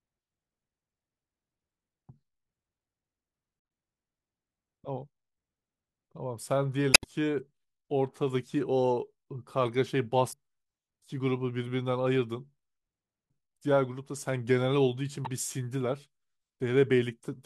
Tamam. Tamam. Sen diyelim ki ortadaki o kargaşayı bastırdın. İki grubu birbirinden ayırdın. diğer grupta sen genel olduğu için bir sindiler. Derebeylikte,